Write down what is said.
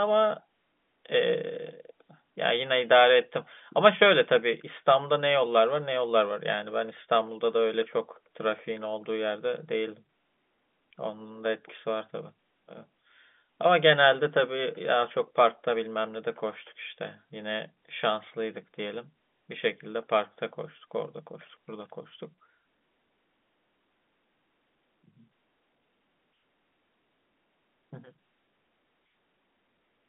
ama e, ya yine idare ettim. Ama şöyle tabii İstanbul'da ne yollar var ne yollar var. Yani ben İstanbul'da da öyle çok trafiğin olduğu yerde değil. Onun da etkisi var tabii. Evet. Ama genelde tabii ya çok parkta bilmem ne de koştuk işte. Yine şanslıydık diyelim. Bir şekilde parkta koştuk, orada koştuk, burada koştuk. Hı hı.